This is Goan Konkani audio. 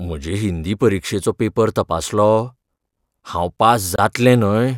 म्हजे हिंदी परिक्षेचो पेपर तपासलो? हांव पास जातलें न्हय?